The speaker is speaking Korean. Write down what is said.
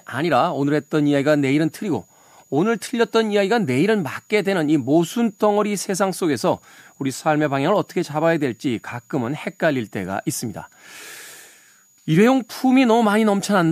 아니라 오늘 했던 이야기가 내일은 틀리고 오늘 틀렸던 이야기가 내일은 맞게 되는 이 모순 덩어리 세상 속에서 우리 삶의 방향을 어떻게 잡아야 될지 가끔은 헷갈릴 때가 있습니다. 일회용품이 너무 많이 넘쳐난다.